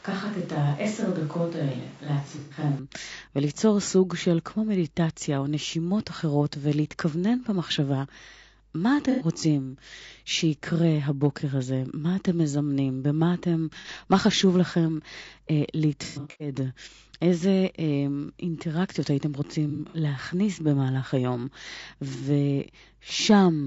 לקחת את העשר דקות האלה לעצמכם וליצור סוג של כמו מדיטציה או נשימות אחרות ולהתכוונן במחשבה מה אתם רוצים שיקרה הבוקר הזה? מה אתם מזמנים? במה אתם, מה חשוב לכם אה, להתמקד? איזה אה, אינטראקציות הייתם רוצים להכניס במהלך היום? ושם